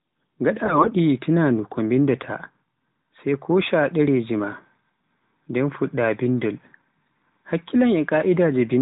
gaɗa a waɗi tunanu ke binndaata sai kosha dereji maa, nden fudda bindol, hakkilan a ka'aidaje